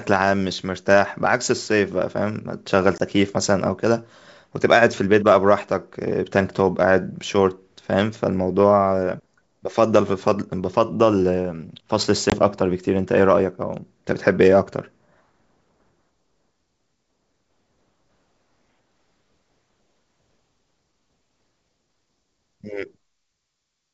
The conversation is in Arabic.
عام مش مرتاح بعكس الصيف بقى فاهم تشغل تكييف مثلا او كده وتبقى قاعد في البيت بقى براحتك آه، بتانك توب قاعد بشورت فاهم فالموضوع آه، بفضل في فضل بفضل آه، فصل الصيف اكتر بكتير انت ايه رأيك او انت بتحب ايه اكتر